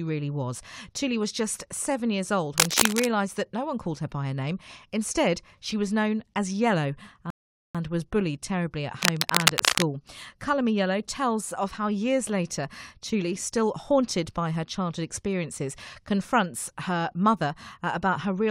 really was. Thuli was just seven years old when she realised that no one called her by her name. Instead, she was known as Yellow and was bullied terribly at home and at school. Colour Me Yellow tells of how years later, Thuli, still haunted by her childhood experiences, confronts her mother uh, about her real